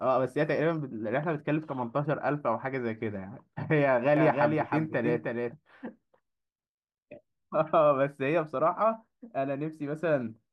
اه بس هي تقريبا بت- الرحلة بتكلف 18000 أو حاجة زي كده يعني هي غالية حبتين تلاتة اه بس هي بصراحة أنا نفسي مثلا